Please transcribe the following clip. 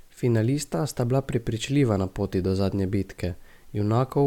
Finalista sta bila prepričljiva na poti do zadnje bitke, junakov